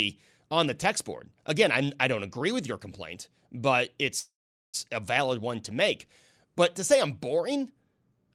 the on the text board. Again, I'm, I do not agree with your complaint, but it's a valid one to make. But to say I'm boring,